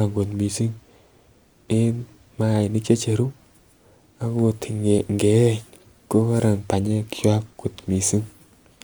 koot mising en maaik checheru akot ngieeny kogoron banyeek kywaak kot mising,